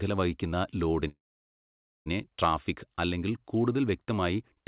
വഹിക്കുന്ന ലോഡിനെ ട്രാഫിക്, അല്ലെങ്കിൽ കൂടുതൽ വ്യക്തമായി